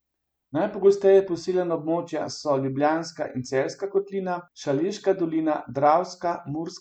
Najgosteje poseljena območja so Ljubljanska in Celjska kotlina, Šaleška dolina, Dravska, Murska